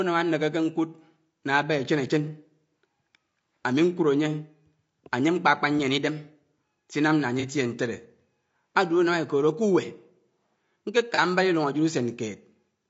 Únàm ànékéké ñkùd ña àbà échén. echen. àmì ñkùd ànyé. ànyé ámkpákpà ñyíén ídém sínám ná ányé átié ñtéré. àduñàm ékòdò ákuwé. Ñké ká mbád írùñ ajìd ùsén kèd